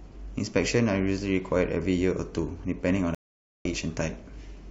inspections are usually required every year or two depending on age and type